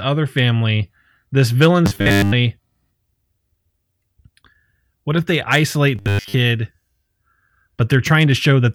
other family, this villain's family, what if they isolate this kid but they're trying to show that